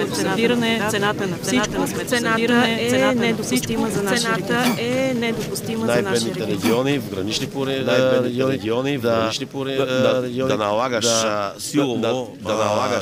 цената на водата, цената на сметосъбиране, цената на всичко. Цената е недопустима за нашия регион. Най-бедните региони, в гранични региони, да да, да налагаш